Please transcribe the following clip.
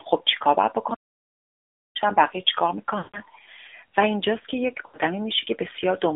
خب چیکار باید بکنم بشم بقیه چیکار میکنن و اینجاست که یک آدمی میشی که بسیار